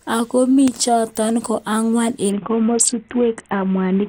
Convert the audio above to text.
Ako mi chotok ko angwan eng kimostunwek ab mwanik